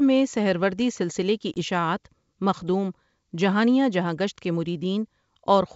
میں سہروردی سلسلے کی اِشاعت مخدوٗم جہانیاں جہاں گشت کے مرید ین اور